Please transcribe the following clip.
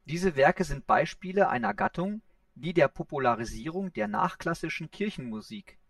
Diese Werke sind Beispiele einer Gattung, die der Popularisierung der nachklassischen Kirchenmusik